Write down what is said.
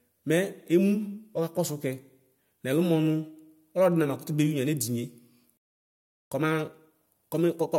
mɛ emʋ ɔkakɔsʋ kɛ nɛlʋmɔ nʋ ɔlɔdi namakʋtʋ bewi yemedinie kɔma kɔme kɔ